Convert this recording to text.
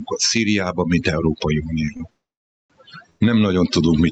ott Szíriában, mint Európai Unió. Nem nagyon tudunk mit